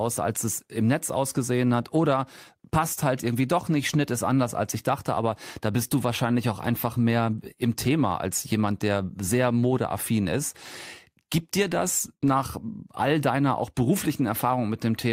aus, als es im Netz ausgesehen hat, oder passt halt irgendwie doch nicht, Schnitt ist anders, als ich dachte, aber da bist du wahrscheinlich auch einfach mehr im Thema als jemand, der sehr modeaffin ist. Gibt dir das nach all deiner auch beruflichen Erfahrung mit dem